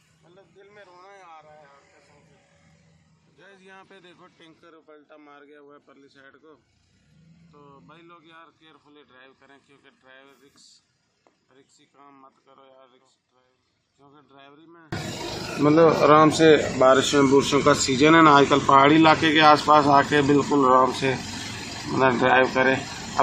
मतलब दिल में रोना ही आ रहा है यार जैसे गैस यहाँ पे देखो टेंकर पलटा मार गया हुआ है परली साइड को तो भाई लोग यार केयरफुली ड्राइव करें क्योंकि ड्राइवर रिक्स रिक्सी काम मत करो यार रिक्स ड्राइव क्योंकि ड्राइवरी में मतलब आराम से बारिशों बुरशों का सीज़न है ना आजकल पहाड़ी इलाके के आसपास आके बिल्कुल आराम से मतलब ड्राइव करें